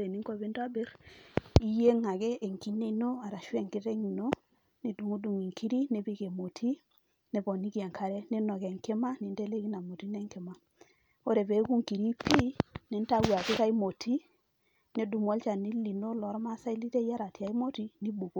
eninko pee intobir naa iyieng ake enkine ino arashu enkiteng' ino. nidung'udung' inkiri nipiki emoti niponiki enkare. ninok enkima ninteleiki ina moti ino enkima ore pee eku inkiri pii nintayu apik ae moti. nidumu alchani lino loo irmaasae liteyiera te nkae moti nibukoki,